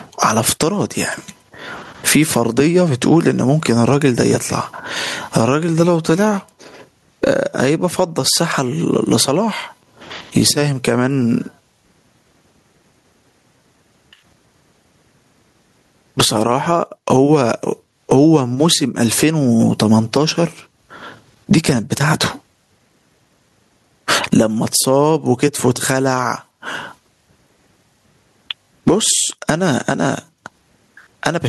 على افتراض يعني في فرضية بتقول ان ممكن الراجل ده يطلع الراجل ده لو طلع آه، هيبقى فضى الساحة ل- لصلاح يساهم كمان بصراحة هو هو موسم 2018 دي كانت بتاعته لما اتصاب وكتفه اتخلع بص انا انا انا